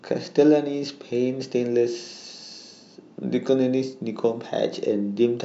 Castellani's Paint Stainless Nicotinell Nicotine Patch and Dimetapp